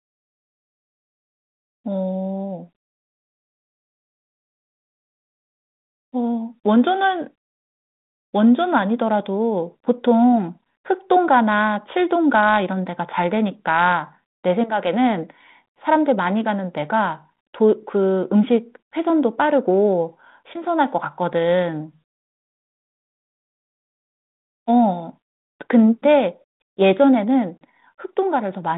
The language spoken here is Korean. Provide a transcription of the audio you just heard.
어, 어. 원조는 원조는 아니더라도 보통 흑동가나 칠동가 이런 데가 잘 되니까 내 생각에는 사람들 많이 가는 데가 도, 그 음식 회전도 빠르고 신선할 것 같거든. 어. 근데 예전에는 흑동가를 더 많이